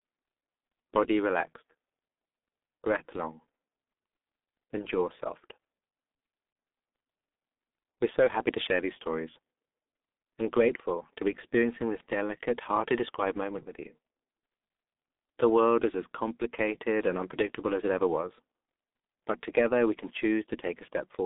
Body relaxed, breath long, and jaw soft. We're so happy to share these stories and grateful to be experiencing this delicate, hard to describe moment with you. The world is as complicated and unpredictable as it ever was, but together we can choose to take a step